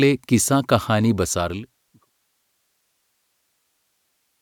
കിസ്സാ കഹാനി ബസാറിൽ ഖുദായ് ഖിദ്മത്ഗറിന്റെ ഒരു സംഘം ഒത്തുകൂടി.